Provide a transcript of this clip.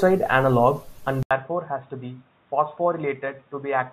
analog and therefore has to be phosphorylated to be active.